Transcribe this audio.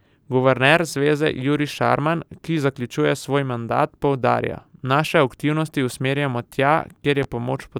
Guverner zveze Jurij Šarman, ki zaključuje svoj mandat, poudarja: 'Naše aktivnosti usmerjamo tja, kjer je pomoč